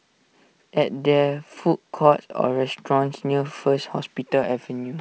at there food courts or restaurants near First Hospital Avenue